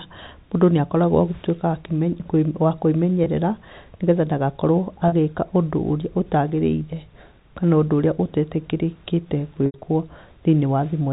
mũndũ nĩ akoragwo wa gũtuĩka waki, wakwĩmenyerera nĩgetha ndagakorwo agĩka ũndũ ũrĩa ũtagĩrĩire kana ũndũ ũrĩa ũtetĩkĩrĩkĩte gwĩkwo thĩiniĩ wa thimũ